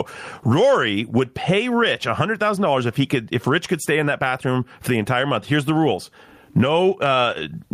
Rory would pay Rich a hundred thousand dollars if he could, if Rich could stay in that bathroom for the entire month. Here's the rules: no, uh,